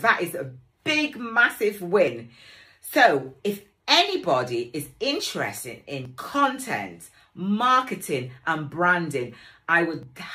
that is a big, massive win. So if anybody is interested in content, marketing and branding. I would